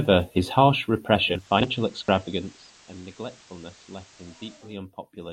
However, his harsh repression, financial extravagance and neglectfulness left him deeply unpopular